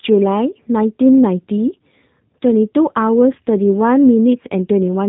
July nineteen ninety twenty two hours thirty one minutes and twenty one